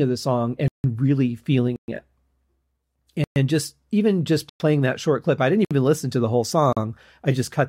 of the song and really feeling it. And just even just playing that short clip, I didn't even listen to the whole song. I just cut